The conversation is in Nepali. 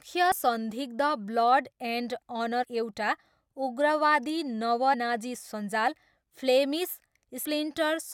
मुख्य संदिग्ध ब्लड एन्ड अनरको एउटा उग्रवादी नव नाजी सञ्जाल फ्लेमिस स्प्लिन्टर